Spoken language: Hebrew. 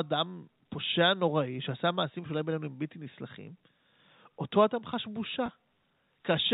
אדם פושע נוראי שעשה מעשים שאולי בינינו הם בלתי נסלחים, אותו אדם חש בושה. כאשר